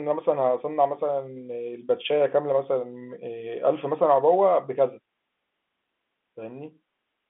انا مثلا هصنع مثلا الباتشايه كامله مثلا إيه، 1000 مثلا عبوه بكذا فاهمني؟